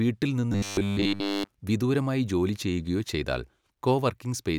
വീട്ടിൽ നിന്ന് ജോലി ചെയ്യുകയോ വിദൂരമായി ജോലി ചെയ്യുകയോ ചെയ്താൽ, കോവർക്കിംഗ്